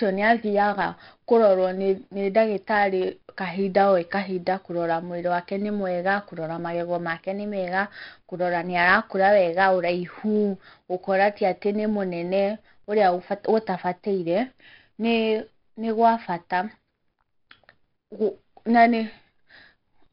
nĩ athiaga kũrorwo nĩ ndagĩtarĩ kahinda gwĩ kahinda. Kũrora mwĩrĩ wake nĩ mwega, kũrora magego make nĩ mega, kũrora nĩ arakũra wega, ũraihu, gũkora ti atĩ nĩ mũnene ũrĩa gũtabatĩire nĩ gwa bata na nĩ...